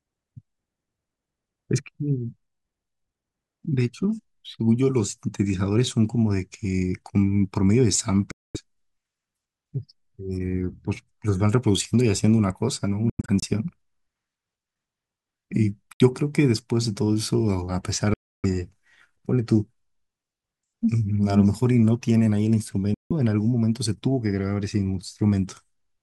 Es que De hecho, según yo, los sintetizadores son como de que con, por medio de samples, eh, pues los van reproduciendo y haciendo una cosa, ¿no? Una canción. Y yo creo que después de todo eso, a pesar que, ponle tú, mm, a lo mejor y no tienen ahí el instrumento, en algún momento se tuvo que grabar ese instrumento